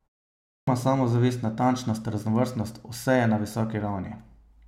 Forma, samozavest, natančnost, raznovrstnost, vse je na visoki ravni.